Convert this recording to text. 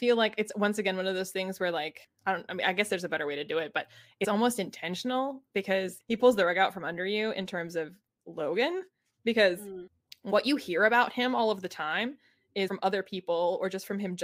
feel like it's once again one of those things where like I don't. I mean, I guess there's a better way to do it, but almost intentional because he pulls the rug out from under you in terms of Logen because mm. what you hear about him all of the time is from other people or just from him